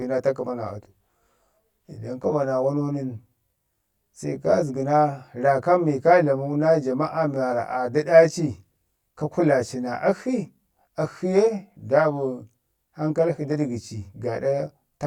naa ta kəma naa atu. ldan ka bana wanau nən se ka zəgi nan raakan mi maarra kua dlamau naa jama'u nu maarro aa dəɗa ci, ka kulaaci naa akshi, akshi ye daa bi ankal shi da dəgi ci gaaɗa ta